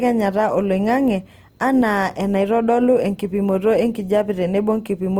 oloingange anaa enaitodolu enkipimoto enkijape tenebo nkipimot